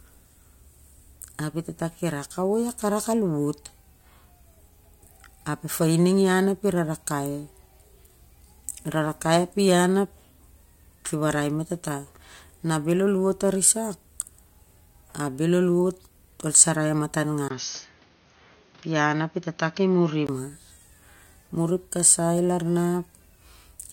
ap i tata ki rak ao ia ka rak al wot ap i ep fain ning ian ap i rarakai rarakai ap ian ap i warai ma e tata na bel ol wot a risak ap ol sarai a matan ngas ian ap e tata ki muri ma muri kasai lar na ap ki